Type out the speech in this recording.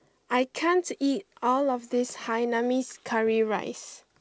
I can't eat all of this Hainanese Curry Rice